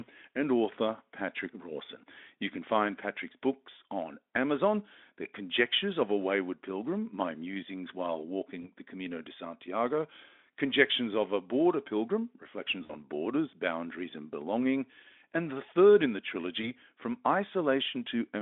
and author Patrick Rawson. You can find Patrick's books on Amazon. They're Conjectures of a Wayward Pilgrim, My Musings While Walking the Camino de Santiago, Conjectures of a Border Pilgrim, Reflections on Borders, Boundaries and Belonging, and the third in the trilogy, From Isolation to